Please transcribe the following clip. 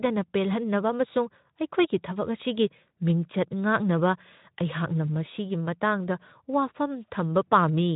ꯄꯦꯜꯍꯟꯅꯕ ꯑꯃꯁꯨꯡ ꯑꯩꯈꯣꯏꯒꯤ ꯊꯕꯛ ꯑꯁꯤꯒꯤ ꯃꯤꯡꯆꯠ ꯉꯥꯛꯅꯕ ꯑꯩꯍꯥꯛꯅ ꯃꯁꯤꯒꯤ ꯃꯇꯥꯡꯗ ꯋꯥꯐꯝ ꯊꯝꯕ ꯄꯥꯝꯃꯤ